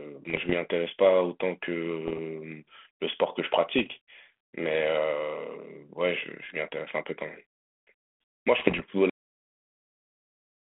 euh, Bon, je m'y intéresse pas autant que euh, le sport que je pratique, mais euh, ouais, je, je m'y intéresse un peu quand même. Moi, je fais du football